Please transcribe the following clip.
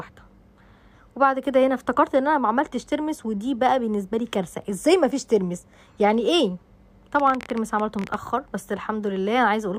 واحده وبعد كده هنا افتكرت ان انا ما عملتش ترمس ودي بقى بالنسبه لي كارثه ازاي ما فيش ترمس يعني ايه طبعا الترمس عملته متاخر بس الحمد لله انا عايزه اقول